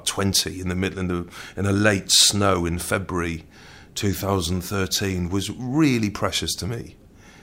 20 in the Midland in a late snow in February 2013 was really precious to me.